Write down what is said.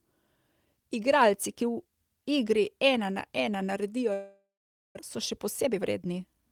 Igralci, ki v igri ena na ena naredijo so še posebej vredni.